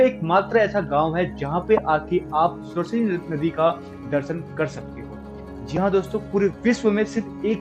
एक मात्र ऐसा गांव है जहाँ पे आके आप सरस्वती नदी का दर्शन कर सकते हो जी हाँ दोस्तों पूरे विश्व में सिर्फ एक